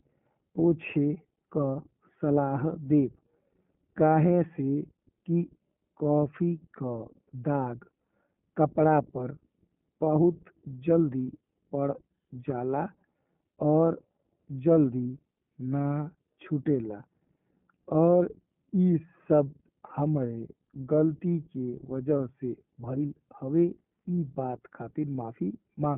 पोछे के सलाह देब। काहे से कि कॉफी के दाग कपड़ा पर बहुत जल्दी पड़ जाला और जल्दी ना छुटेला और ई सब हमार गलती के वजह से भइल हवे ई बात खातिर माफी